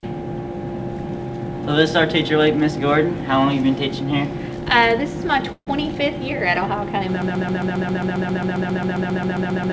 So this is our teacher, late Miss Gordon. How long have you been teaching here? Uh, this is my 25th year at Ohio County Middle I